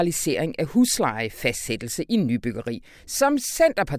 liberalisering af huslejefastsættelse i nybyggeri, som Centerpartiet